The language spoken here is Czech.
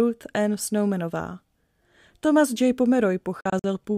Ruth Ann Snowmanová. Thomas J. Pomeroy pocházel